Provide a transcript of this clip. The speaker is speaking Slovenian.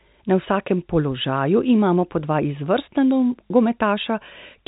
Na vsakem položaju imamo po dva izvrstna nogometaša,